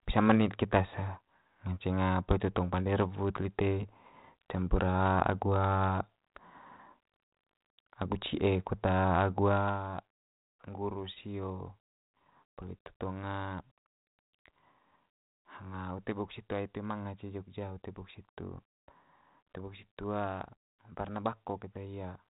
pisa menit keta's se nganceng poli itu tong pande rewut lite campur agu agu cie kut agu nggurus sio. Poli itu tong hang ute bok situ ai toe manga ce jogja ute bok situ, ute bok situ warna bakok keta hia